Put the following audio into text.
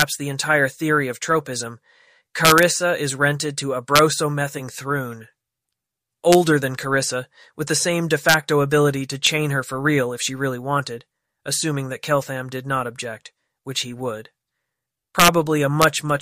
the entire theory of tropism, Carissa is rented to Abrosomething Thrune. Older than Carissa, with the same de facto ability to chain her for real if she really wanted, assuming that Keltham did not object, which he would. Probably a much, much